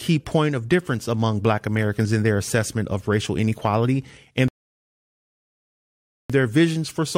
key point of difference among Black Americans in their assessment of racial inequality and their visions for